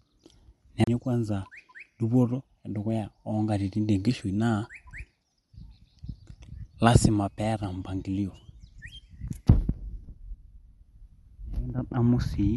neeku ninye kwanza dupoto e dukuya oonkatitin tenkishui naa lazima piata mpangilio adamu sii